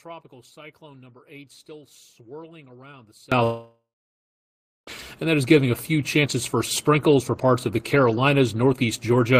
southeastern and that is giving a few chances for sprinkles for parts of the Carolinas, northeast Georgia,